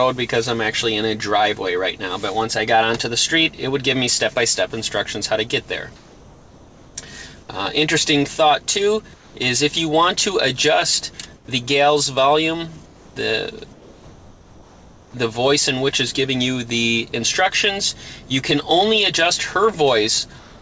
road because I'm actually in a driveway right now, but once I got onto the street, it would give me step-by-step -step instructions how to get there. Uh, interesting thought too is if you want to adjust the gal's volume, the the voice in which is giving you the instructions, you can only adjust her voice